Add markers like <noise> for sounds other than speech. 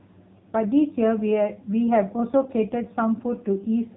but this year we <unintelligible> we have also catered some food to ease